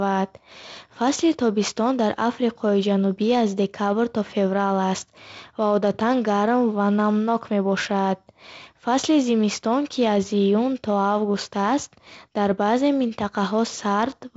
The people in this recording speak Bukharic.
Фасли тобистон дар Африқои Ҷанубӣ аз декабр то феврал аст ва одатан гарм ва намнок мебошад. Фасли зимистон, ки аз июн то август аст, дар баъзе минтақаҳо сард